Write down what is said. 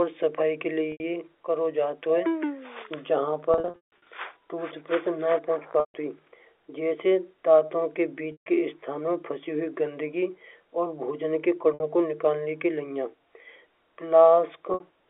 सफाई के लिए करो जातो ह जहाँ पर जैसे दांतों के बीच के स्थानों फंसी हुई गंदगी और भोजन के कदमों को निकालने के लिए मास्क